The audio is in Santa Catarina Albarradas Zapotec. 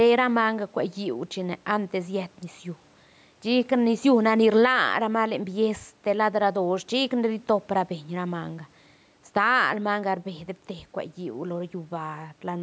ra manga cue lliú china antes llet nis siú chicane nis siú nac ni rla ra manga len bies telad radosh chicane ritop ra beñ ra manga staal manga rbee depte cue lliú lo ra llúba rlana